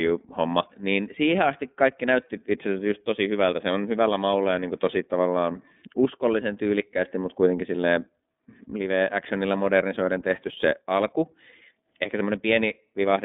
preview-homma, niin siihen asti kaikki näytti itse asiassa just tosi hyvältä. Se on hyvällä maulla ja niin kuin tosi tavallaan uskollisen tyylikkäästi, mutta kuitenkin silleen live-actionilla modernisoiden tehty se alku. Ehkä semmoinen pieni vivahdeero